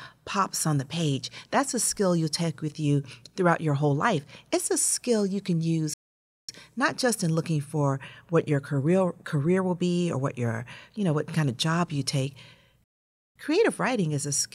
pops on the page, that's a skill you'll take with you throughout your whole life. It's a skill you can use not just in looking for what your career career will be or what your, you know, what kind of job you take. Creative writing is a skill